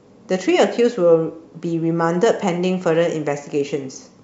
the three accused will be remanded pending further investigations